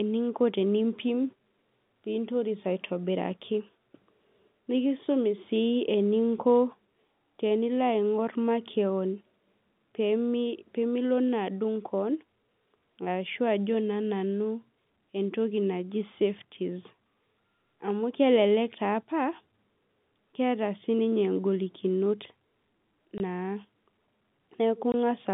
eninko tenimpim peintoris aitobiraki nikisumi si eninko pilo aingur makeon pemilo adung keon ashu naa entoki naji safety amu keeta sinye ngolikinot naa neaku ingasa